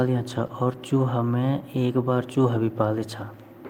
छिन और चूहा छिन और भोत पप्रकारा जानवर बैल अर भैसा, भैसा बच्चा यू सब दे हमा टाइम बितायु।